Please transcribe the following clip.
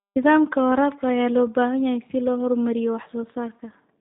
Nidaamyada waraabka ayaa loo baahan yahay si loo horumariyo wax soo saarka.